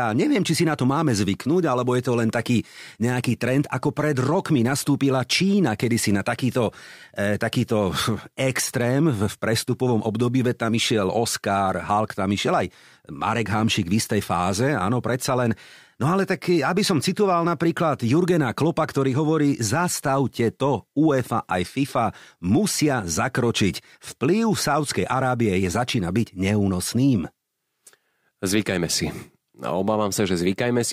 a neviem, či si na to máme zvyknúť, alebo je to len taký nejaký trend, ako pred rokmi nastúpila Čína kedysi na takýto, e, takýto extrém v prestupovom období, veď tam išiel Oscar, Hulk tam išiel aj Marek Hamšik v istej fáze, áno, predsa len No ale tak, eh, aby som citoval napríklad Jurgena Klopa, ktorý hovorí, zastavte to, UEFA aj FIFA musia zakročiť. Vplyv Saudskej Arábie je začína byť neúnosným. Zvykajme si. Obávam sa, že zvykajme si,